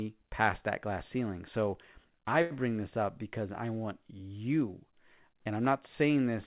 past that glass ceiling. So I bring this up because I want you and I'm not saying this